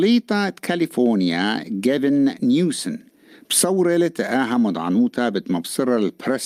شرليطة كاليفورنيا جيفن نيوسن بصورة لتقاها مدعنوطة بتمبصرة البرستا